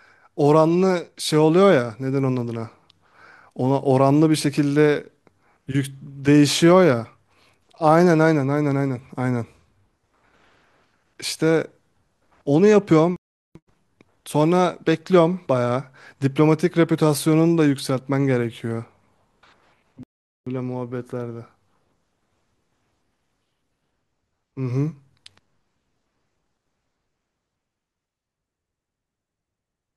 oranlı şey oluyor ya neden onun adına? Ona oranlı bir şekilde yük değişiyor ya. Aynen aynen aynen aynen aynen. İşte onu yapıyorum. Sonra bekliyorum bayağı. Diplomatik reputasyonunu da yükseltmen gerekiyor. Böyle muhabbetlerde. Hı hı.